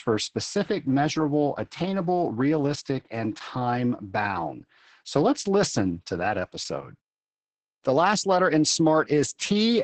for specific, measurable, attainable, realistic, and time bound. So let's listen to that episode. The last letter in SMART is T,